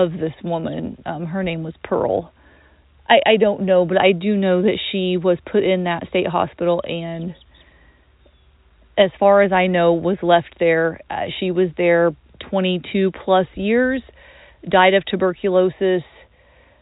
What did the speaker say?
of this woman. Um, her name was Pearl. I, I don't know, but I do know that she was put in that state hospital and, as far as I know, was left there. Uh, she was there 22 plus years, died of tuberculosis,